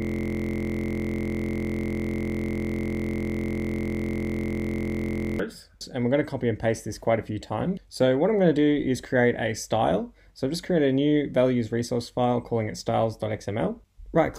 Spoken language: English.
rows. And we're going to copy and paste this quite a few times. So what I'm going to do is create a style. So I've just created a new values resource file calling it styles.xml. Right